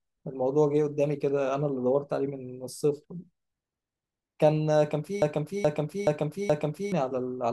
الموضوع جه قدامي كده انا اللي دورت عليه من الصفر كان كان في يعني على ال... على